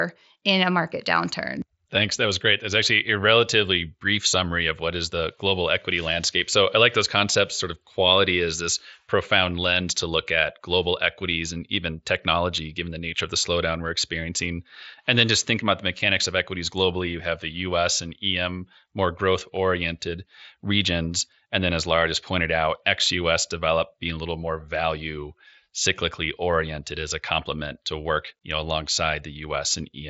in a market downturn. Thanks. That was great. That's actually a relatively brief summary of what is the global equity landscape. So I like those concepts. Sort of quality is this profound lens to look at global equities and even technology, given the nature of the slowdown we're experiencing. And then just think about the mechanics of equities globally. You have the US and EM, more growth oriented regions. And then, as Lara just pointed out, ex US develop being a little more value cyclically oriented as a complement to work, you know, alongside the US and EM